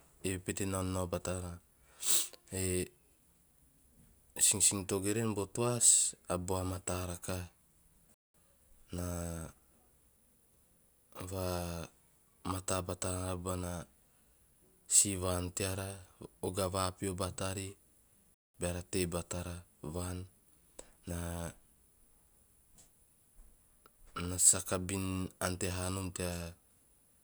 hee pete na nao batana. E sinsin togeren bo toa a bua mataa rakaha na va mataa bata bana si vaan teara, oga vapeo batari beara tei batara vaan na- na sakabin ante hanom tea